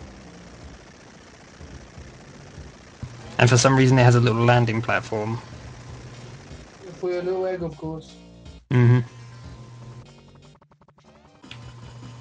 And for some reason, it has a little landing platform. For your little egg, of course. Mm-hmm.